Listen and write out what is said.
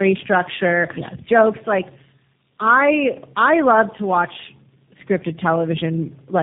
structure, yes. jokes. Like I I love to watch scripted television